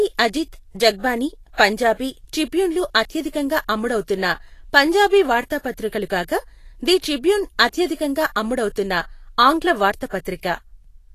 అజిత్, జగ్బానీ, పంజాబీ ట్రిబ్యూన్లు అత్యధికంగా అమ్ముడవుతున్న పంజాబీ వార్తాపత్రికలు కాగా, ది ట్రిబ్యూన్ అత్యధికంగా అమ్ముడవుతున్న ఆంగ్ల వార్తాపత్రిక.